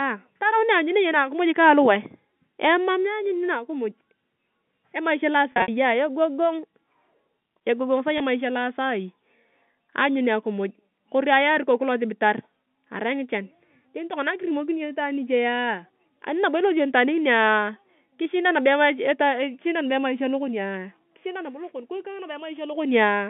tarau ni anyunea na akumuj ka aluwae. Emam nianyuni na akimuj emaisha loa saii egogong sai emaisha loa saaii. Anyun akimuj kori ayar ikoku losibitar arai ngichan. tani tokona akirimokin iyong itaan nichea ani nabo ilosi iyong nitaan nginia kishinda nabo emaisha lokonia kishinda nabo lokeng kok kama nabo emaisha lokonia